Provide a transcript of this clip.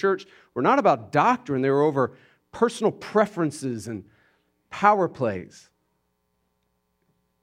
church were not about doctrine, they were over personal preferences and power plays.